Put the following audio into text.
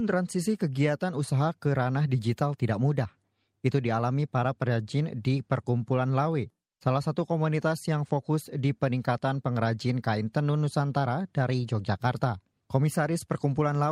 transisi kegiatan usaha ke ranah digital tidak mudah. Itu dialami para perajin di Perkumpulan Lawe, salah satu komunitas yang fokus di peningkatan pengrajin kain tenun Nusantara dari Yogyakarta. Komisaris Perkumpulan